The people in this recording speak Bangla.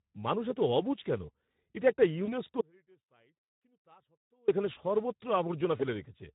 মানুষ এত অবুঝ কেন? এটা একটা ইউনেস্কো এখানে সর্বত্র আবর্জনা ফেলে রেখেছে।